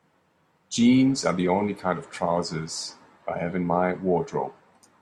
Jeans are the only kind of trousers I have in my wardrobe.